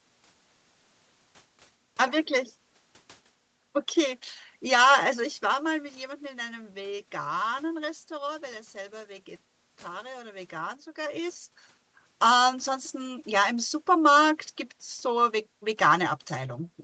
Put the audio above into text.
ah, wirklich. Okay, ja, also ich war mal mit jemandem in einem veganen Restaurant, weil er selber Vegetarier oder vegan sogar ist. Äh, Ansonsten, ja, im Supermarkt gibt es so ve vegane Abteilung.